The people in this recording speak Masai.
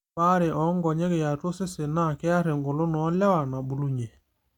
Ore baare oongonyo yaatua osesen naa keer engolon oolewa nabulunye.